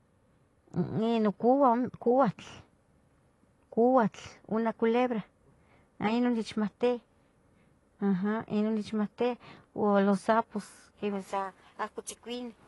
Mnn, nino co couatl couatl, una culebra a ino nehcmohtia aha, ino nechmohtia, u los sapos quemeh sa ahcotzicuinih